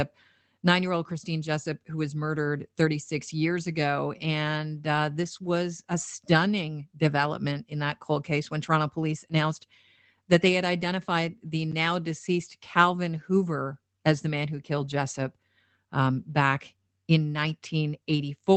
nine year old Christine Jessup, who was murdered 36 years ago. And uh, this was a stunning development in that cold case when Toronto police announced that they had identified the now deceased Calvin Hoover as the man who killed Jessup um, back in 1984.